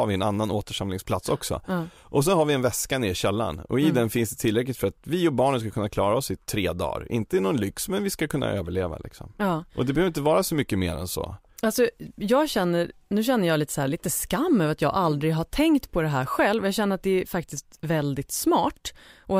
vi en annan återsamlingsplats också. Och så har vi en väska ner i källaren och i mm. den finns det tillräckligt för att vi och barnen ska kunna klara oss i tre dagar. Inte någon lyx, men vi ska kunna överleva liksom. Och det behöver inte vara så mycket mer än så. Alltså, jag känner, nu känner jag lite, så här, lite skam över att jag aldrig har tänkt på det här själv. Jag känner att det är faktiskt väldigt smart och